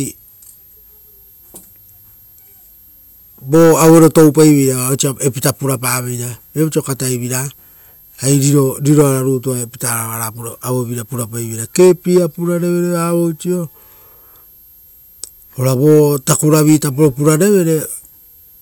vo auero toupaiveira oisio osia epita purapaveira, viapauoisio katai vira ari riroarutu epitara oara auevira purapaiveira, kepia purarevere vavoisio, ora vo takuravi tapo purarevere